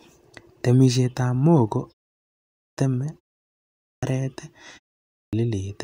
Temisietab mogo keteme imbaret kotililit ii